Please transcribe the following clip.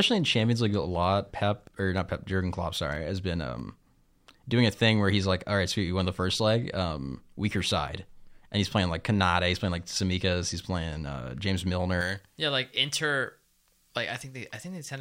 in Champions League a lot. Pep or not Pep, Jurgen Klopp, sorry, has been um doing a thing where he's like, all right, sweet, you won the first leg, um, weaker side. And he's playing like Konaté, he's playing like Tsimikas, he's playing uh, James Milner. Yeah, like Inter, like I think they, I think they